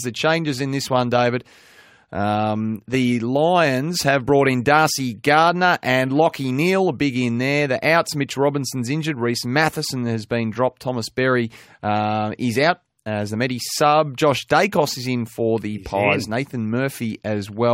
The changes in this one, David. Um, the Lions have brought in Darcy Gardner and Lachie Neale, a big in there. The outs, Mitch Robinson's injured. Rhys Mathieson has been dropped. Thomas Berry uh, is out as the Medi sub. Josh Daicos is in for the He's Pies. In. Nathan Murphy as well.